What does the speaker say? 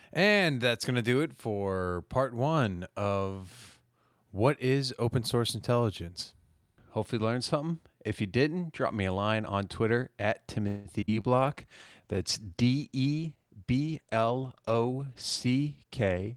and that's going to do it for part one of What is Open Source Intelligence? Hopefully, learned something. If you didn't, drop me a line on Twitter at Timothy Block. That's D E B L O C K,